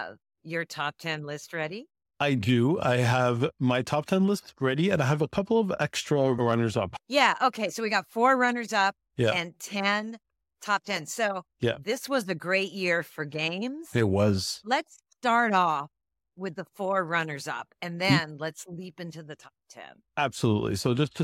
your top ten list ready? I do. I have my top ten list ready, and I have a couple of extra runners up. Yeah. Okay. So we got four runners up yeah. and ten top 10. So yeah. this was a great year for games. It was. Let's start off with the four runners up and mm. then mm. let's leap into the top 10. Absolutely. So just to